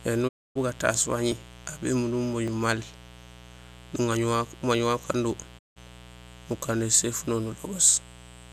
Éni bugataas waŋi, aw bémundum umooj mali, nuŋa waaŋ wawu ukando nukando éséfuno nulogoos.